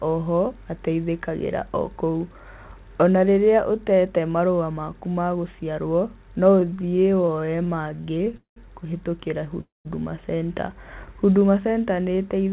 oho, ataithĩkagĩra okũu. Ona rĩrĩa ũtete marũa maku ma gũciarwo, no ũthiĩ woe mangĩ kũhĩtũkĩra Huduma center. Huduma center nĩ